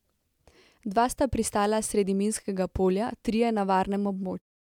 Dva sta pristala sredi minskega polja, trije na varnem območju.